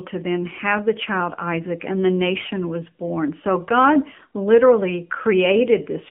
to then have the child Isaac, and the nation was born. So God literally created this